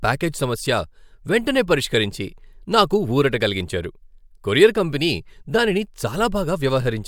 Package సమస్య వెంటనే పరిష్కరించి నాకు ఊరట కలిగించారు. కొరియర్ కంపెనీ దానిని చాలా బాగా వ్యవహరించింది.